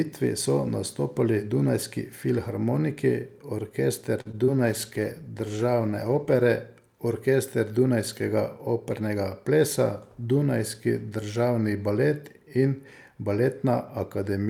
so nastopili Dunajski filharmoniki, orkester Dunajske državne opere, orkester dunajskega opernega plesa, Dunajski državni balet in baletna akademija